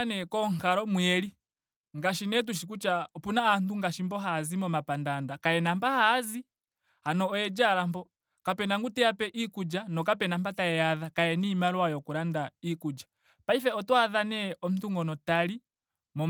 nee koonkalo mu yeli. Ngaashi nee tushi kutya opena aantu ngaashi mbo haa zi momapandaanda. kayena mpo haazi. ano oyeli ashike mpo. Kapena ngoka teyape iikulya. nokapena mpo tayeyi adha. Kayena iimaliwa yoku landa iikulya. Paife oto adha nee omuntu ngono tali